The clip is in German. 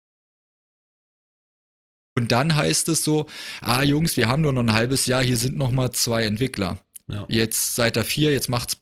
Und dann heißt es so, ah Jungs, wir haben nur noch ein halbes Jahr, hier sind noch mal zwei Entwickler. Ja. Jetzt seid ihr vier, jetzt macht's